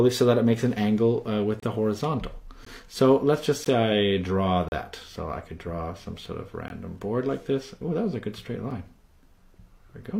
so that it makes an angle uh, with the horizontal. So let's just say I draw that. So I could draw some sort of random board like this. Oh, that was a good straight line. There we go,